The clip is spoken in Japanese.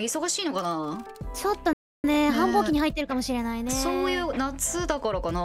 忙しいのかなちょっとね、繁忙期に入ってるかもしれないね。そういう夏だからかな。